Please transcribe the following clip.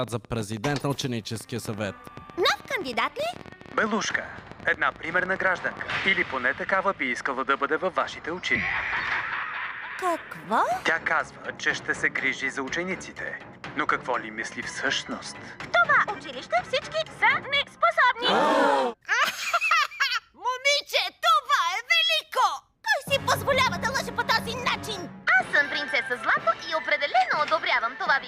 за президент на ученическия съвет. Нов кандидат ли? Белушка. Една примерна гражданка. Или поне такава би искала да бъде във вашите очи. Какво? Тя казва, че ще се грижи за учениците. Но какво ли мисли всъщност? В това училище всички са неспособни! Момиче, това е велико! Той си позволява да лъжи по с злато и определено одобрявам това